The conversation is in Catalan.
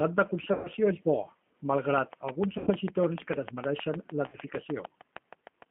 de conservació és bo malgrat alguns afegitons que desmereixen l'edificació.